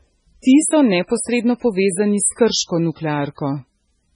Ti so neposredno povezani s krško nuklearko.